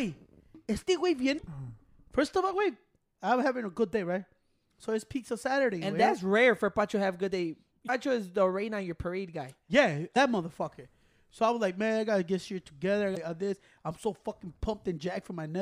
wait, este güey viene, Uh-huh. First of all, wait. I'm having a good day, right? So it's Pizza Saturday, and right? that's rare for Pacho have good day. Pacho is the rain on your parade guy. Yeah, that motherfucker. So I was like, man, I gotta get shit together. I like, uh, this. I'm so fucking pumped and jacked for my